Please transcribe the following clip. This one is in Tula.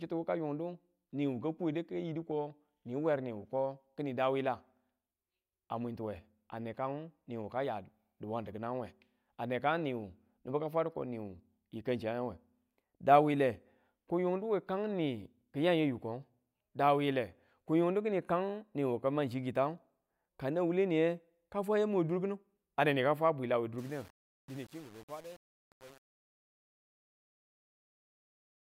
ka yindu, niyu ka kuyede kayidu ko niwu ni wer niwu ko kini daa wuyila? a mwntuye, ane kangu niwu kaya diya diwang dikinangu we, ane kangu niwu nibu ka fwadu ko niwu ka̱ngchiyang we, daa wuyile kiyun we kangu ni ki̱yanyayikong daa wuyile, kiyun we kangu ni kimang chikitange, ka nang wule niye ka fwa yamu we dur kinu a ne nika fwa bwila we durkine, dine chi ki̱nku fwade ki̱fwa yam biyilim chi kiki fwade ka nan wule